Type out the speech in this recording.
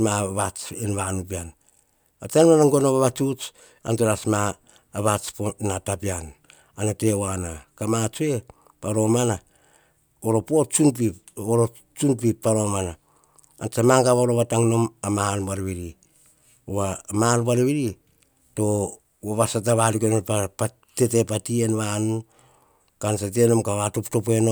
vats en vanu pean. Taim nan gono o vavatuts, ean to rasma a vats, po nata pean. Ar no tevoaina. Ka ma tsoe pa romana, voro pe tsun pip, pa romana. Ean tsa magava rova tsuk no a ma ar buar veri. Pova ma buon veri, to vava sata variko ena pa tete pa ti en vanu, kan tsa tenom ka va toptop enom,